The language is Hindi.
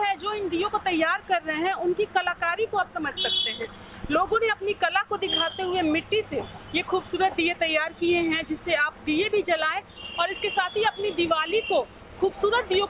हैं जो इन दियो को तैयार कर रहे हैं उनकी कलाकारी को आप समझ सकते हैं लोगों ने अपनी कला को दिखाते हुए मिट्टी से ये खूबसूरत दिए तैयार किए हैं जिससे आप दिए भी जलाएं और इसके साथ ही अपनी दिवाली को खूबसूरत दियो